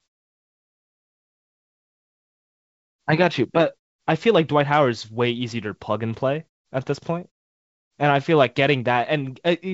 I got you, but I feel like Dwight Howard's way easier to plug and play at this point. And I feel like getting that and uh, uh,